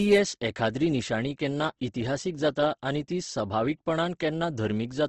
DS. एखाद्री निशाणी केन्ना इतिहासीक जाता आनी ती सभावीकपणान केन्ना धर्मीक जाता?